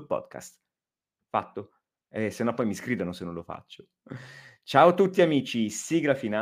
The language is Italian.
Podcast. Fatto. Eh, se no poi mi scridono se non lo faccio. Ciao a tutti amici, sigla